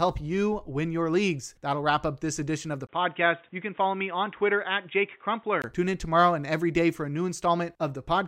help you win your leagues. That'll wrap up this edition of the podcast. You can follow me on Twitter at Jake Crumpler. Tune in tomorrow and every day for a new installment of the